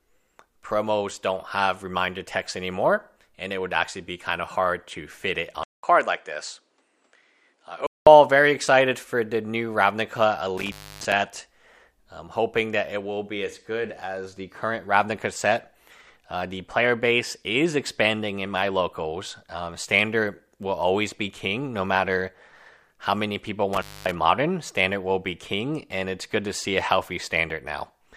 promos don't have reminder text anymore and it would actually be kind of hard to fit it on a card like this. Uh, overall, very excited for the new Ravnica Allegiance set. I'm hoping that it will be as good as the current Ravnica set. Uh, the player base is expanding in my locals. Um, standard will always be king, no matter how many people want modern. Standard will be king, and it's good to see a healthy standard now.